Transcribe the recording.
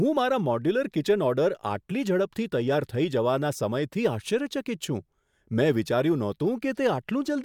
હું મારા modular kitchen order આટલી ઝડપથી તૈયાર થઈ જવાના સમયથી આશ્ચર્યચકિત છું. મેં વિચાર્યું નહોતું કે તે આટલું જલ્દી